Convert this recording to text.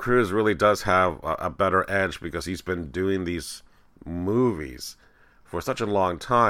Cruise really does have a, a better edge because he's been doing these movies for such a long time